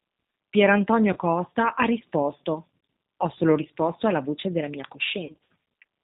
Pierantonio Costa ha risposto: ”"Ho solo risposto alla voce della mia coscienza.